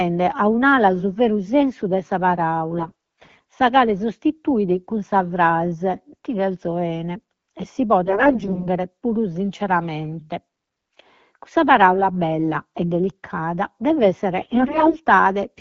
a un'ala su veru sensu de sa paraula, sa cale sostituit cun sa frase, ti chelzo 'ene, e si podet aggiungere puru sinceramente. Cussa paraula bella e delicada devet essere in realidade